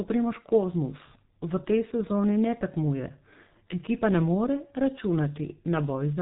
ko Primož Kozmus v tej sezoni ne tekmuje, ekipa ne more računati na boj